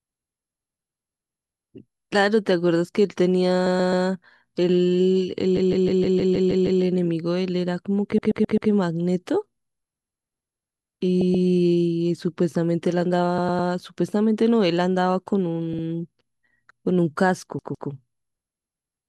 claro, ¿te acuerdas que él tenía, el, el enemigo, él era como que Magneto y supuestamente él andaba, supuestamente no, él andaba con un, con un casco,